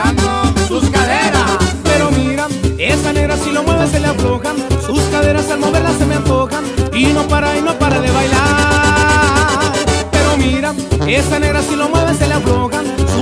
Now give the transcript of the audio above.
al moverla se me antoja y no para y no para de bailar. Pero mira, esta negra si lo mueve se le aflojan,